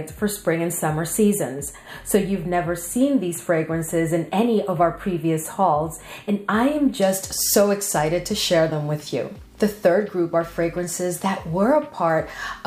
for spring and summer seasons. So you've never seen these fragrances in any of our previous hauls, and I am just so excited to share them with you. The third group are fragrances that were a part